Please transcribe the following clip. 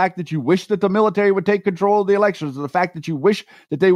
fact that you wish that the military would take control of the elections, or the fact that you wish that they would